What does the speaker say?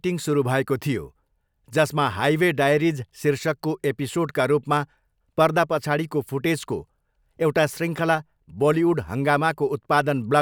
सुरु भएको थियो जसमा 'हाइवे डायरिज' शीर्षकको एपिसोडका रूपमा पर्दा पछाडिको फुटेजको एउटा शृङ्खला बलिउड हङ्गामाको उत्पादन